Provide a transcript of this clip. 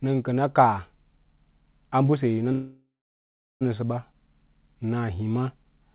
nən kəna kaah a mbəse yi nanəsə ba na hima